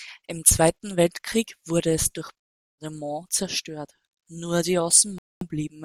Im Zweiten Weltkrieg wurde es durch Bombardement zerstört; nur die Außenmauern blieben